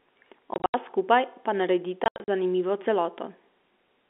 Oba skupaj pa naredita zanimivo celoto.